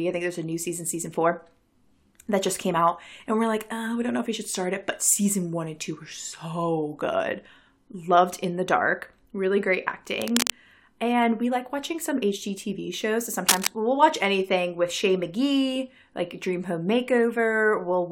I think there's a new season, season four that just came out, and we're like, uh, we don't know if we should start it, but season one and two were so good. Loved In the Dark, really great acting. And we like watching some HGTV shows. So sometimes we'll watch anything with Shea McGee, like Dream Home Makeover. We'll